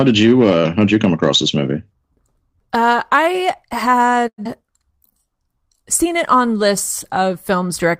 did you uh, how did you come across this movie? Uh, I had seen it on lists of films directed